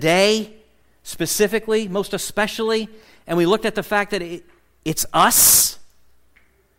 today, specifically, most especially? And we looked at the fact that it, it's us,